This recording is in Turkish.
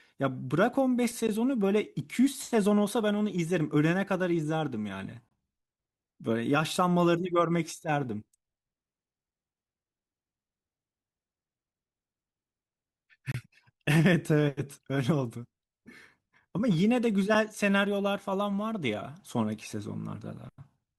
Ya bırak 15 sezonu böyle 200 sezon olsa ben onu izlerim. Ölene kadar izlerdim yani. Böyle yaşlanmalarını görmek isterdim. Evet evet öyle oldu. Ama yine de güzel senaryolar falan vardı ya sonraki sezonlarda da.